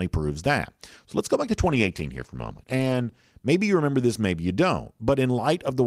proves that. So let's go back to 2018 here for a moment. And maybe you remember this, maybe you don't. But in light of the